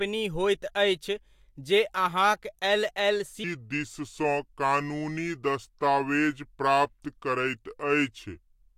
होइत अछि जे अहाँक एल.एल.सी. दिससँ कानूनी दस्तावेज प्राप्त करैत अछि।